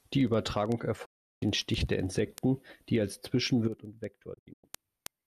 Die Übertragung erfolgt den Stich der Insekten, die als Zwischenwirt und Vektor dienen.